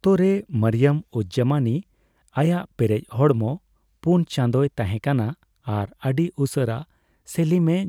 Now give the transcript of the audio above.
ᱚᱠᱛᱮᱨᱮ, ᱢᱚᱨᱤᱭᱚᱢᱼᱩᱡᱼᱡᱟᱢᱟᱱᱤ ᱟᱭᱟᱜ ᱯᱮᱨᱮᱪ ᱦᱚᱲᱢᱚ ᱯᱩᱱ ᱪᱟᱸᱫᱳᱭ ᱛᱟᱦᱮᱸᱠᱟᱱᱟ ᱟᱨ ᱟᱹᱰᱤ ᱩᱥᱟᱹᱨᱟ ᱥᱮᱞᱤᱢ ᱮ